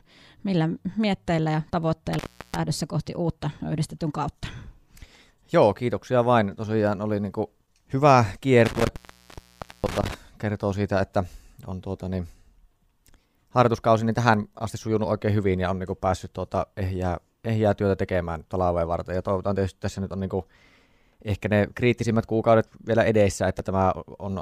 Millä mietteillä ja tavoitteilla lähdössä kohti uutta yhdistetyn kautta? Joo, kiitoksia vain. Tosiaan oli niin hyvä kiertue kertoo siitä, että on tuota niin, harjoituskausi niin tähän asti sujunut oikein hyvin ja on niin päässyt tuota ehjää ehjää työtä tekemään talveen varten. Ja toivotaan tietysti tässä nyt on niin kuin ehkä ne kriittisimmät kuukaudet vielä edessä, että tämä on